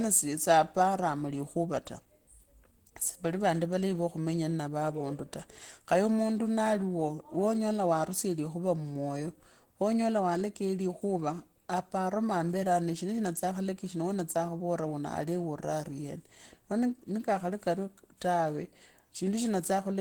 saa pora mulikhuva ta, si vali vandu valei va khumanya nnavo vundu ta, khaye mundu naliwoo nanyola waarusya lokhuva mmoyo, khonyola walakaya likhuva paarama ambere ani neeshindu she nalatsaa khulekeya na kuvula wuuno alewaramo aliena nikakhali karyo tawe,